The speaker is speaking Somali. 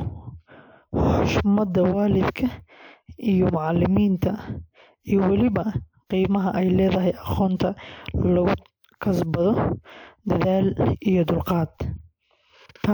xushmada waalidka iyo macallimiinta, iyo weliba qiimaha ay leedahay aqoonta lagu kasbado dadaal iyo dulqaad,